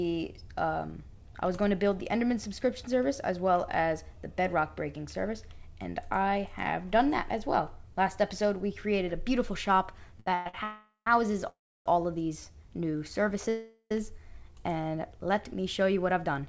the um, I was going to build the Enderman subscription service as well as the Bedrock breaking service, and I have done that as well. Last episode, we created a beautiful shop that houses all of these new services, and let me show you what I've done.